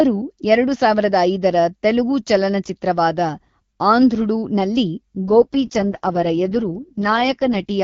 ಅವರು ಎರಡು ಸಾವಿರದ ಐದರ ತೆಲುಗು ಚಲನಚಿತ್ರವಾದ ಆಂಧ್ರುಡು ನಲ್ಲಿ ಗೋಪಿಚಂದ್ ಅವರ ಎದುರು ನಾಯಕ ನಟಿಯಾಗಿ